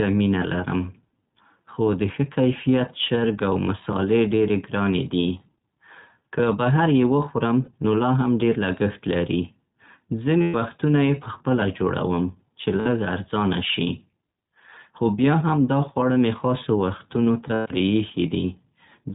مینه لرم. خو د ښه کیفیت چرګ او مصالې ډېرې ګرانې دي. که بهر یې وخورم، نو لا هم ډېر لګښت لري. ځینې وختونه یې پخپله جوړوم، چې لږ ارزانه شي. خو بیا هم دا خواړه مې خاصو وختونو ته پرېښي دي،